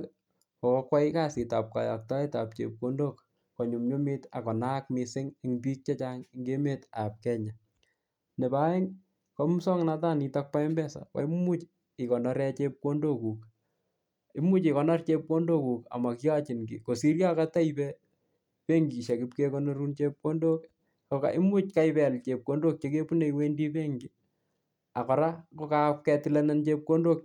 kokokwai kasitab kayoktoet ab chepkondok konyumyumit akonaak mising' eng' biik chechang' eng' emetab Kenya nebo oeng' ko muswong'nata nitok bo mpesa ko imuuch ikonore chepkondok kuuk imuch ikonor chepkondokuk amakiyochi kii kosir yo kataiibe benkishek pikekonorun chepkondok ko koimuuch kaipel chepkondok chekebube iwendi benki ak kora kukaketilenen chepkondok